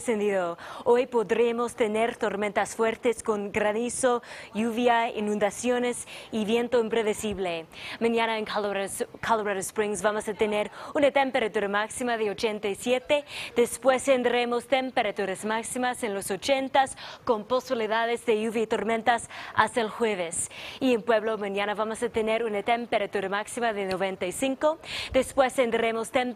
extendido. Hoy podremos tener tormentas fuertes con granizo, lluvia, inundaciones y viento impredecible. Mañana en Colorado, Springs vamos a tener una temperatura máxima de 87. Después tendremos temperaturas máximas en los 80s con posibilidades de lluvia y tormentas hasta el jueves. Y en Pueblo mañana vamos a tener una temperatura máxima de 95 Después tendremos